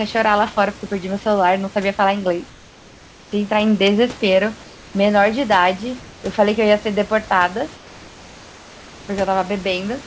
a chorar lá fora, porque eu perdi meu celular, não sabia falar inglês. se entrar em desespero, menor de idade. Eu falei que eu ia ser deportada, porque eu tava bebendo,